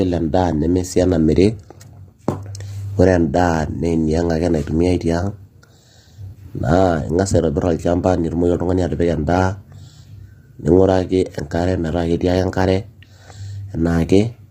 yiolo endaa nemesii enamiri ore endaa naa eniang' ake naitumiyai tiang' naa ing'as aitobirr olchamba nitumoki oltung'ani atipika endaa ning'uraki enkare metaa ketii ake enkare enaake